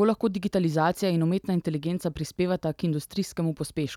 lahko digitalizacija in umetna inteligenca prispevata k industrijskemu pospešku?